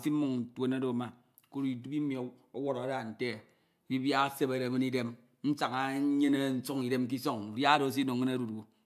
ufip mmoñ nturn oro mma ekud idibi ọwọrọ ada nte ibibiak esebiede min idem. Nsaña nyene nsọnidem ke isọñ, udia oro esino min odudu